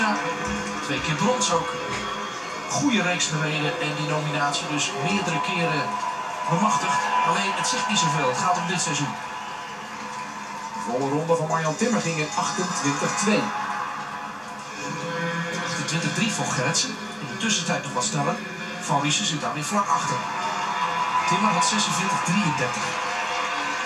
Twee keer brons ook. Goede reeks gereden en die nominatie dus meerdere keren bemachtigd. Alleen het zegt niet zoveel, het gaat om dit seizoen volle ronde van Marjan Timmer ging in 28-2. 28-3 voor Gertsen. In de tussentijd nog wat sneller. Van Riesen zit daar weer vlak achter. Timmer had 46-33.